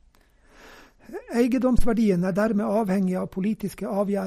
Eigedomsverdien er dermed avhengig av politiske avgjerder.